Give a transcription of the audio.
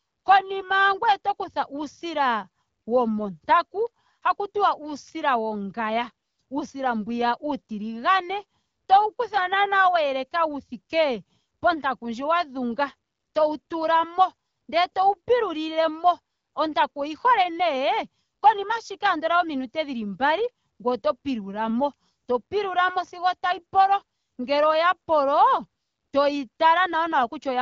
Konima ngoye oto kutha uusila womontaku. haku tiwa uusila wongaya. Uusila mbwiya uutiligane. towu kutha naana weeleka wu thike pontaku ndji wa dhunga. twou tulamo. towu pilulilemo. Ontaku oyi hole nee konima ashike ngeno yominute dhili mbali ngweye otopilulamo. To pilulamo sigo tayi polo. Ngele oya polo. toyi tala nawa nawa ngele oya